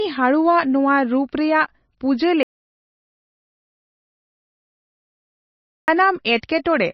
ᱦᱟᱲᱩᱣᱟᱜ ᱱᱚᱣᱟ ᱨᱩᱯ ᱨᱮᱭᱟᱜ ᱯᱩᱡᱟᱹ ᱥᱟᱱᱟᱢ ᱮᱴᱠᱮ ᱴᱚᱲᱮ